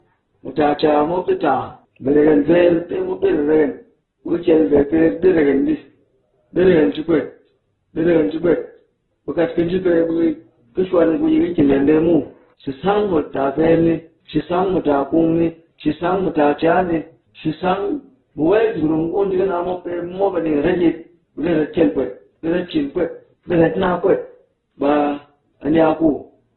mu taa caa mop ɗi taa. Mu reken veer ɗee mop ɗi rireken. Ɓe ka kyel pee veer ɗi reken ɗi. Ɗi reken shipwet, ɗi reken shipwet. Ɓe kat ka nji pee, ɓe ka shwan ku yi ka ki membee muw. Shi sang mu taa veer ni, shi sang mu taa knnug ni, shi sang mu taa caa ni, shi sang mu weet ngurum ku ka nji ka naa mop pee, ɓe mop a ɗikin retyit. Ɓe ɗi ret kyel pwet, ɗi ret cin pwet, ɗi ret naa pwet. Ɓe a, a ni a ku